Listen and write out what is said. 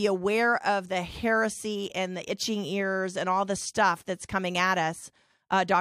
aware of the heresy and the itching ears and all the stuff that's coming at us, uh, Dr.